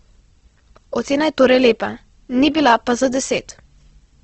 Ocena je torej lepa, ni bila pa za deset.